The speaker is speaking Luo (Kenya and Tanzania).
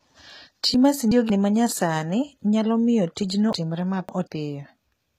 Tiyo gi masinde ma nyasani nyalo miyo tijno otimre mapiyo.